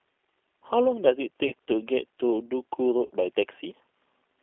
how long does it take to get to Duku Road by taxi